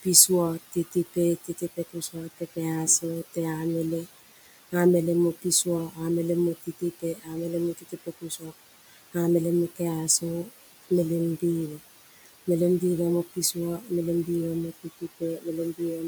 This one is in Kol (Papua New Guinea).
pisuo, tetepe, tetepe koso, tekeaso, teameleng, ameleng mopuso ameleng mo tetepe, ameleng mo tetepe koso. ameleng mo keaso, melengbega, melengbega mo piso, melengbega mo tetepe, melengbega